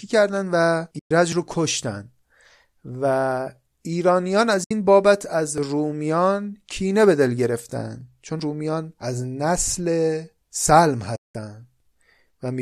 کردن و ایرج رو کشتن و ایرانیان از این بابت از رومیان کینه به دل گرفتن چون رومیان از نسل سلم هستند و